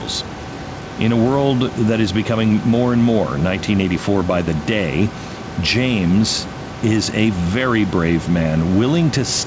In a world that is becoming more and more 1984 by the day, James is a very brave man, willing to